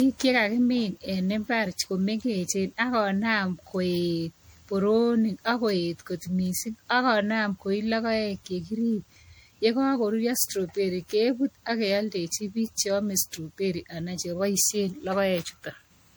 ko kagemin en imbar chu ko mengechen ako nam koet mising'. Ako nam koit logoek chik. Yo kago rurya strawberry kiput aki aldechi piik che ame strawberry ana che baisyet logoek chu.